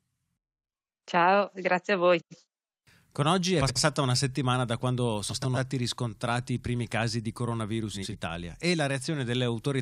Ciao, grazie a voi. Con oggi è passata una settimana da quando sono stati riscontrati i primi casi di coronavirus in Italia e la reazione delle autorità